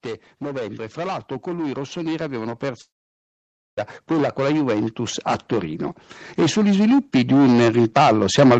novembre. Fra l'altro con lui i rossoneri avevano perso quella con la Juventus a Torino. E sugli sviluppi di un rimpallo, siamo al